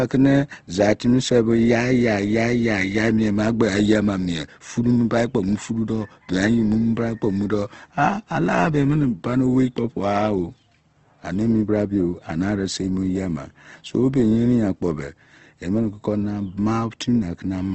akene zatimi be yai yai yai mie ma gbe gha eyi mini mie beu mu bai kpi fru do biaryi mumubra kpo mudi aha ala bo emene bane owei kpo pua gha o ani emi bra biyo ani kresei mo eyi ama so obe eyerin akpo emene koko ne ama otimi na ke ama